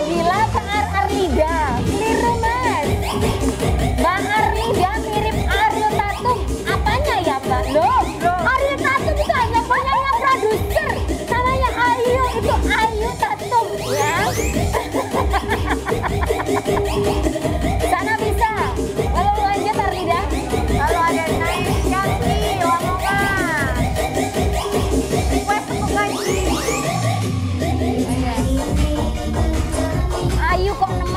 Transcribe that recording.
Ayu kok nemen